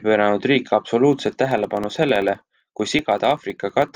pööranud riik absoluutselt tähelepanu sellele, kui sigade Aafrika katk